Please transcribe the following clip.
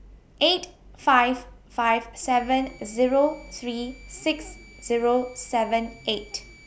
eight five five seven Zero three six Zero seven eight